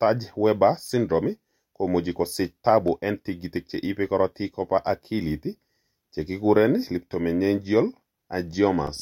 Sturge Weber syndrome komuche kosich tapu en tigitik che ipe korotik kopa akililit che kiguren leptomeningeal angiomas.